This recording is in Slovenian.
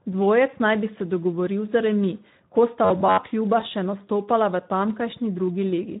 Dvojec naj bi se dogovoril za remi, ko sta oba kluba še nastopala v tamkajšnji drugi ligi.